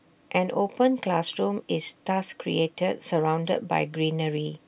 an open classroom is thus created surrounded by greenery